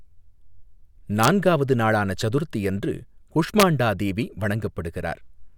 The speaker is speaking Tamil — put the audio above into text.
நான்காவது நாளான சதுர்த்தியன்று குஷ்மாண்டா தேவி வணங்கப்படுகிறார்.